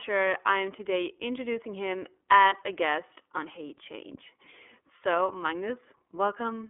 pleasure I'm today introducing him as a guest on Hey Change. So, Magnus, welcome